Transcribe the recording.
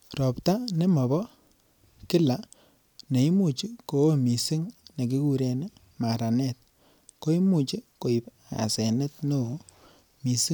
Ropta nemabo kila neimuch koo mising nekikuren maranet ko imuch koib asenet neo mising